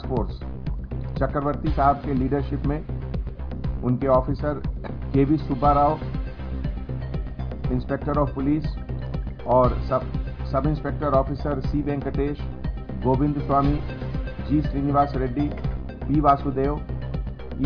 force चक्रवर्ती साहब के leadership में उनके ऑफिसर के V Subbarao inspector of police और सब sub inspector officer C Venkatesh Govind Swamy G Srinivas Reddy P Vasudev